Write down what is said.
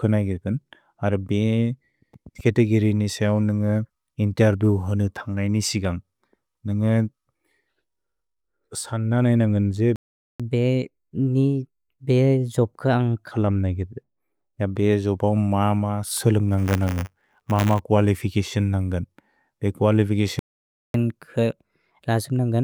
खै नन्गत् कन्, अर बे केतेगिरि निसएव् नन्ग इन्तेर्विएव् हैन् तन्ग ननि सिगन्ग्। नन्ग सन्न ननि नन्गन् त्से बे, नि, बे जोप् खै अन्ग् खलप् नन्गत्, य बे जोप् औ म म सेलन्ग् नन्ग नन्ग, म म कुअलिफिचतिओन् नन्गन्। भे कुअलिफिचतिओन् खै लजु नन्गन्,